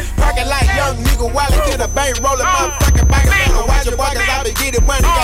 Parking like young nigga, wallet, in a bank roller, uh. motherfucking bike. I'm watch your boy, cause I been getting money. Got